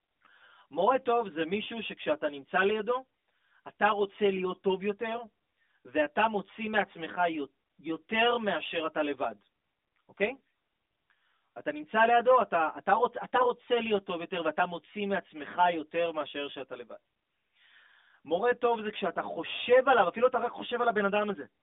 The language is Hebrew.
מורה טוב זה מישהו שכשאתה נמצא לידו, אתה רוצה להיות טוב יותר, ואתה מוציא מעצמך יותר מאשר אתה לבד, אוקיי? אתה נמצא לידו, אתה, אתה, רוצ, אתה רוצה להיות טוב יותר ואתה מוציא מעצמך יותר מאשר שאתה לבד. מורה טוב זה כשאתה חושב עליו, אפילו אתה רק חושב על הבן אדם הזה,